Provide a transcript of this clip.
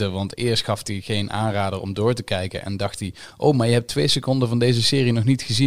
want eerst gaf hij geen aanrader om door te kijken. En dacht hij, oh, maar je hebt twee seconden van deze serie nog niet gezien.